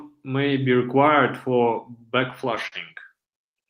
may be required for backflushing.